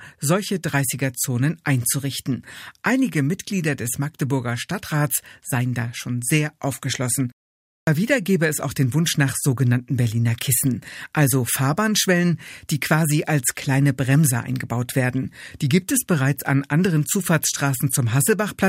solche 30er-Zonen einzurichten. Einige Mitglieder des Magdeburger Stadtrats seien da schon sehr aufgeschlossen. Immer wieder gäbe es auch den Wunsch nach sogenannten Berliner Kissen, also Fahrbahnschwellen, die quasi als kleine Bremser eingebaut werden. Die gibt es bereits an anderen Zufahrtsstraßen zum Hasselbachplatz,